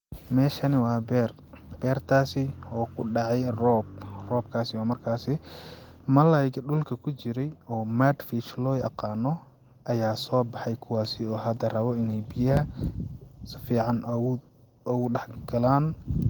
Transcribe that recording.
Meshani waa beer beertasi oo kudhacay roob robkaasi oo markasi malaygi dhulka kujiray oo mud fish loo aqaano ayaa sobaxay kuwaasi oo hada rabo inay biyaha sifacan oogu dhax galaan.